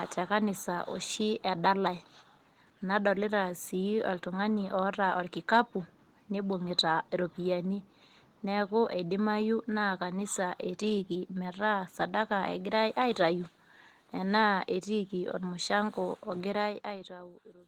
te kanisa oshi edalae. Nadolita sii oltungani ooota orkikapu , nibungita iropiyiani. Neeku idimayu naa kanisa etiiki meetaa sadaka egirae aitayu enaa etiiki ormushango ogirae aitayu